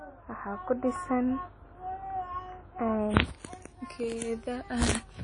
waxaa kudisan ee geedha ah